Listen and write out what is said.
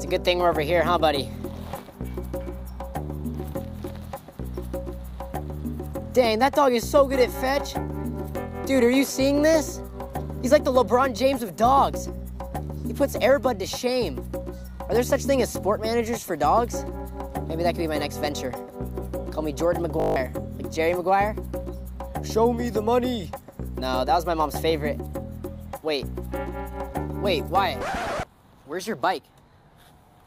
a good thing we're over here, huh, buddy? Dang, that dog is so good at fetch. Dude, are you seeing this? He's like the LeBron James of dogs. He puts Air Bud to shame. Are there such thing as sport managers for dogs? Maybe that could be my next venture. Call me Jordan McGuire. Like Jerry Maguire? Show me the money. No, that was my mom's favorite. Wait. Wait, Wyatt. Where's your bike?